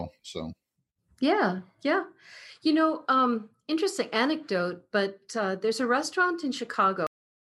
So, yeah, yeah, you know, um, interesting anecdote, but uh, there's a restaurant in Chicago